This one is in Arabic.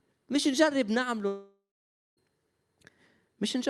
مش نجرب نعمله مش